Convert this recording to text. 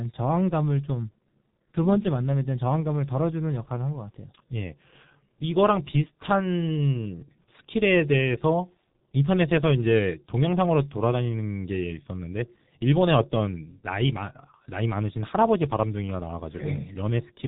저항감을 좀 두 번째 만남에 대한 저항감을 덜어주는 역할을 한 것 같아요. 예, 이거랑 비슷한 스킬에 대해서 인터넷에서 이제 동영상으로 돌아다니는 게 있었는데 일본의 어떤 나이 많 나이 많으신 할아버지 바람둥이가 나와가지고 네. 연애 스킬을